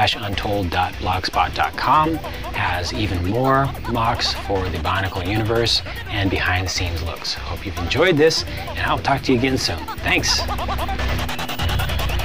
bionicle-untold.blogspot.com has even more MOCs for the Bionicle universe and behind the scenes looks. Hope you've enjoyed this and I'll talk to you again soon. Thanks.